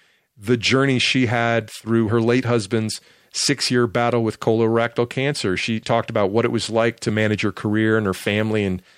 the journey she had through her late husband's six year battle with colorectal cancer. She talked about what it was like to manage her career and her family and